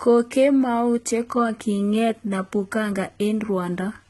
Kokemout ye kogiing'et Nokubonga eng rwondo